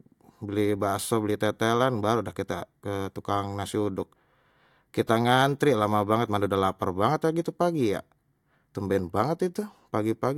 beli bakso beli tetelan, baru dah kita ke tukang nasi uduk kita ngantri lama banget mana udah lapar banget lagi tu pagi ya, tumben banget itu pagi-pagi